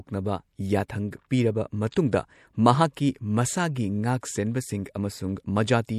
ꯄꯥꯡꯊꯣꯛꯅꯕ ꯌꯥꯊꯪ ꯄꯤꯔꯕ ꯃꯇꯨꯡꯗ ꯃꯍꯥꯛꯀꯤ ꯃꯁꯥꯒꯤ ꯉꯥꯛ ꯁꯦꯟꯕꯁꯤꯡ ꯑꯃꯁꯨꯡ ꯃꯖꯥꯇꯤ